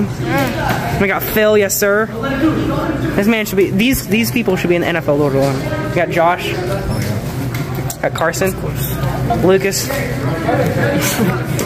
Mm. We got Phil, yes sir. This man should be these these people should be in the NFL, Lord alone. We got Josh. Oh, got Carson. Of course. Lucas,